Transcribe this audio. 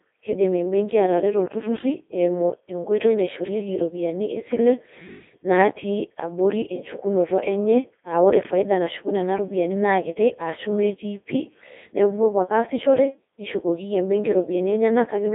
kidim ebenki atareto iltururi, eimu enkoitoi naishorieki iropiyiani esile, natii abori enchukunoto enye. ore faida nashuku nena ropiyiani, naa kiti ashu metiii pi.neeku ipopuo ake asishore nishukoki embenki iropiyiani enyenak kake